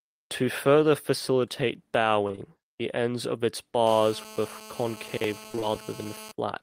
To further facilitate bowing, the ends of its bars were concave rather than flat.